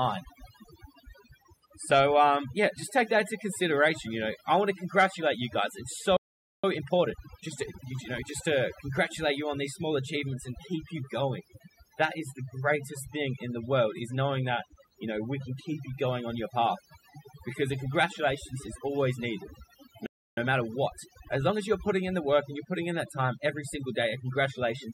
mine. So um, yeah, just take that into consideration. You know, I want to congratulate you guys. It's so important just to you, you know just to congratulate you on these small achievements and keep you going. That is the greatest thing in the world is knowing that you know we can keep you going on your path because a congratulations is always needed, no matter what. As long as you're putting in the work and you're putting in that time every single day, a congratulations